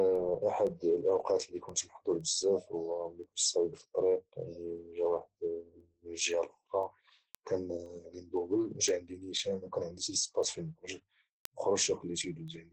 احد الاوقات اللي كنت محظوظ بزاف وهو ملي كنت سايق في طريق يعني جاء واحد من الجهه الاخرى كان مضوبل وجاء عندي نيشان كان عندي ما كانش عندي ليسباس فين نخرج خرج وخليته يدوز يعني